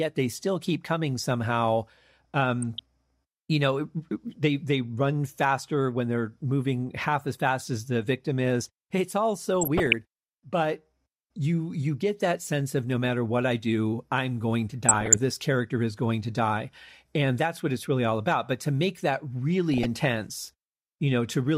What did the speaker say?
yet they still keep coming somehow. Um, you know, they they run faster when they're moving half as fast as the victim is. It's all so weird, but you you get that sense of no matter what I do, I'm going to die or this character is going to die. And that's what it's really all about. But to make that really intense, you know, to really